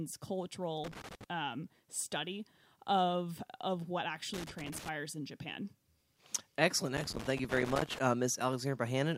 cultural um, study of of what actually transpires in Japan. Excellent, excellent. Thank you very much, uh, Miss Alexandra Bohannon.